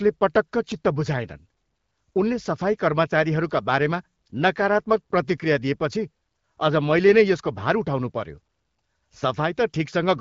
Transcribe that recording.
पटक्क चित्त बुझाएनन्। उनले सफाई कर्मचारीहरूका बारेमा नकारात्मक प्रतिक्रिया दिएपछि अझ मैले नै यसको भार उठाउनुपऱ्यो। सफाइ त ठिकसँग